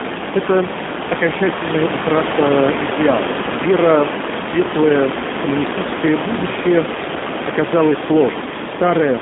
— это окончательная утрата идеалов. Вера в светлое коммунистическое будущее оказалась сложной. Старая